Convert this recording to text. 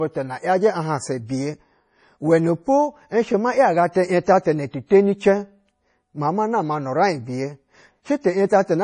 butu na ‘yajɛ ahansa biye nwɛnspo nshɛ ma ‘yaga ti yinta tuna ti teni cɛɧ maa ma nama nu raiɧ biye, shɛ ti ‘yinta tu ha